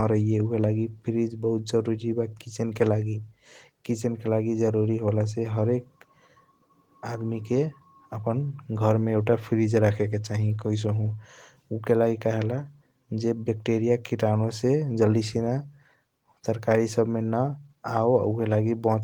सरैया ऊहएलगी फिरिज बारी जरूरी बा किचेन के लागि कीचेन के लागि जरूरी हॉलसे हरेक आदमी के अपना घर मे एउटा फिरिज रखेके चाही कैसहू । उके लागि कहेला ज बैक्टीरीअ कितनों से जल्दी सीन तरकारी सब मे न आओ ऊहएलगी बचो